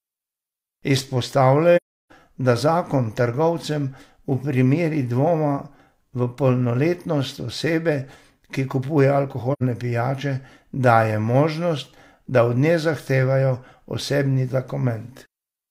Izpostavljajo, da zakon trgovcem v primeru dvoma v polnoletnost osebe, ki kupuje alkoholne pijače, daje možnost, da od nje zahtevajo osebni dokument.